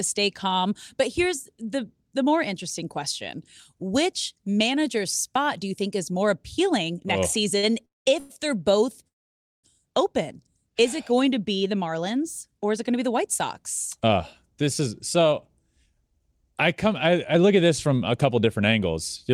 stay calm. But here's the the more interesting question which manager's spot do you think is more appealing next oh. season if they're both open is it going to be the marlins or is it going to be the white sox uh this is so. I come. I, I look at this from a couple different angles. You